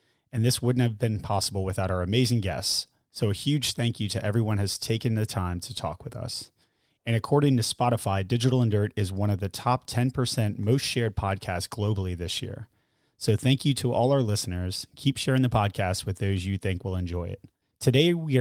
and this wouldn't have been possible without our amazing guests. So, a huge thank you to everyone who has taken the time to talk with us. And according to Spotify, Digital and Dirt is one of the top 10% most shared podcasts globally this year. So, thank you to all our listeners. Keep sharing the podcast with those you think will enjoy it. Today, we